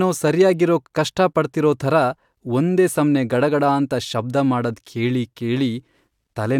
ಸರ್ಯಾಗಿರೋಕ್ ಕಷ್ಟಪಡ್ತಿರೋ ಥರ ಒಂದೇ ಸಮ್ನೇ ಗಡಗಡಾಂತ ಶಬ್ದ ಮಾಡದ್ ಕೇಳಿ ಕೇಳಿ ತಲೆನೋವ್